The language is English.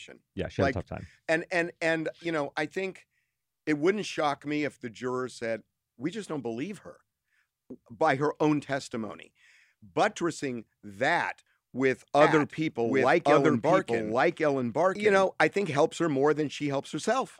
Yeah, she like, had a tough time. And, and, and, you know, I think it wouldn't shock me if the juror said, we just don't believe her by her own testimony. Buttressing that with other people like Ellen Barkin you know, I think helps her more than she helps herself.